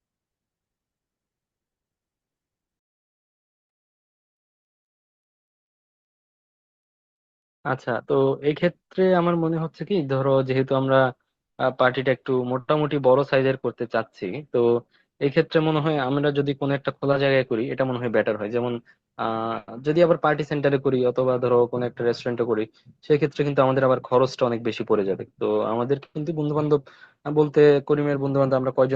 আচ্ছা তো এই ক্ষেত্রে আমার মনে হচ্ছে কি ধরো যেহেতু আমরা পার্টিটা একটু মোটামুটি বড় সাইজের করতে চাচ্ছি তো এই ক্ষেত্রে মনে হয় আমরা যদি কোনো একটা খোলা জায়গায় করি এটা মনে হয় বেটার হয় যেমন আহ যদি আবার পার্টি সেন্টারে করি অথবা ধরো কোনো একটা রেস্টুরেন্টে করি সেক্ষেত্রে কিন্তু আমাদের আবার খরচটা অনেক বেশি পড়ে যাবে তো আমাদের কিন্তু বন্ধু বান্ধব বলতে করিমের বন্ধু বান্ধব আমরা কয়জন